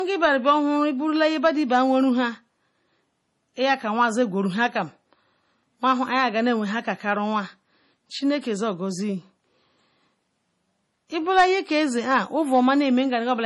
iburula badu ke ihuna nhan badu ikai izen gural nu ihuru ayekam zen wene kari chineke zugozi ibula badu ke ovuoma na mei